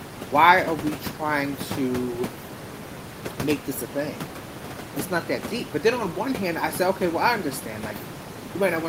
Why are we trying to make this a thing? It's not that deep. But then on one hand, I say, okay, well, I understand. Like, you might not want